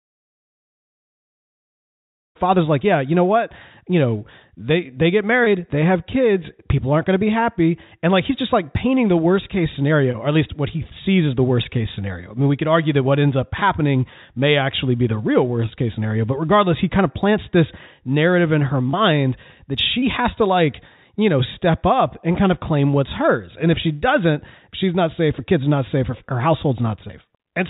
and in her role in life. And I think it was really when her father's like, yeah, you know what? You know, they they get married, they have kids, people aren't going to be happy, and like he's just like painting the worst case scenario, or at least what he sees as the worst case scenario. I mean, we could argue that what ends up happening may actually be the real worst case scenario, but regardless, he kind of plants this narrative in her mind that she has to like you know, step up and kind of claim what's hers. And if she doesn't, if she's not safe, her kids are not safe, her household's not safe. And